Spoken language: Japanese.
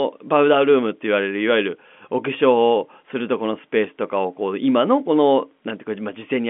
パウダールームって言われるいわゆるお化粧をするとこのスペースとかをこう今のこの何ていうか、まあ、時勢に